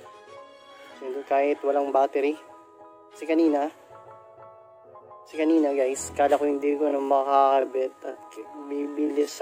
So, kahit walang battery. Kasi kanina kasi kanina guys, kala ko hindi ko na makakabit at bibili